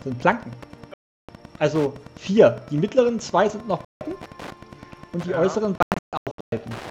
sind Planken. Also vier. Die mittleren zwei sind noch Balken. Und die ja. äußeren beiden sind auch Balken.